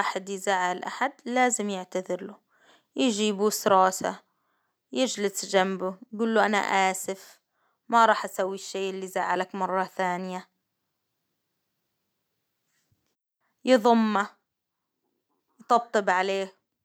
الواحد يزعل أحد لازم يعتذر له، يجي يبوس راسه، يجلس جنبه، يقول له أنا آسف، ما راح أسوي الشيء اللي زعلك مرة ثانية، يظمه، يطبطب عليه